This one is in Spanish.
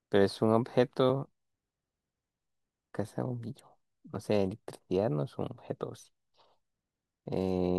pero es un objeto. Casa, bombillo. No sé, electricidad no es un objeto. ¿O sí. Eh,